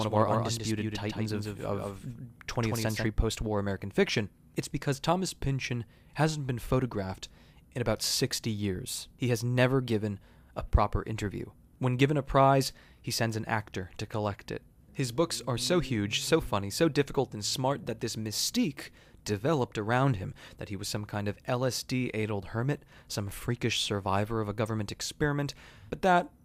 one of our undisputed titans of, of 20th century post war American fiction. It's because Thomas Pynchon hasn't been photographed in about 60 years. He has never given a proper interview. When given a prize, he sends an actor to collect it. His books are so huge, so funny, so difficult and smart that this mystique developed around him that he was some kind of LSD aided hermit, some freakish survivor of a government experiment, but that